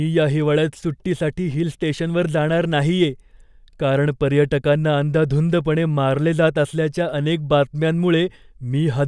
या हिवाळ्यात सुट्टीसाठी हिल स्टेशनवर जाणार नाहिये, कारण पर्यटकांना अंदाधुंदपणे मारले जात असल्याच्या अनेक बातम्यांमुळे मी